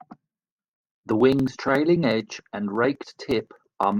The wing's trailing edge and raked tip are